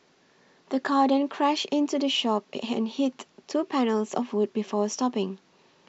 the car then crashed into the shop and hit two panels of wood before stopping